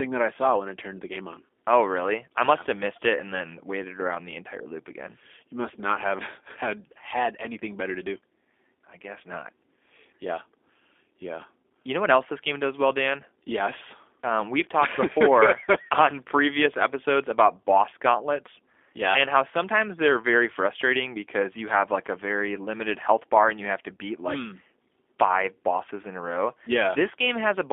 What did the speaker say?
thing that I saw when I turned the game on. Oh, really? I yeah. must have missed it and then waited around the entire loop again. You must not have had had anything better to do. I guess not. Yeah. Yeah. You know what else this game does well, Dan? Yes. Um, we've talked before on previous episodes about boss gauntlets. Yeah. And how sometimes they're very frustrating because you have like a very limited health bar and you have to beat like mm. five bosses in a row. Yeah. This game has a